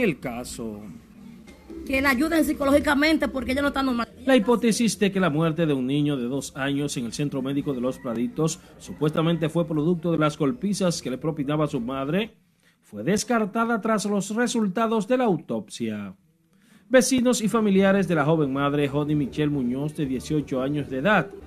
el caso. Que la ayuden psicológicamente porque ella no está normal. La hipótesis de que la muerte de un niño de dos años en el centro médico de Los Praditos supuestamente fue producto de las golpizas que le propinaba su madre fue descartada tras los resultados de la autopsia. Vecinos y familiares de la joven madre Joni Michelle Muñoz de 18 años de edad